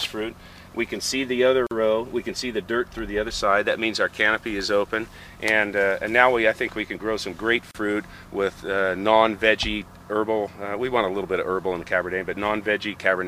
fruit we can see the other row we can see the dirt through the other side that means our canopy is open and uh, and now we I think we can grow some great fruit with uh, non-veggie herbal uh, we want a little bit of herbal in Cabernet but non-veggie Cabernet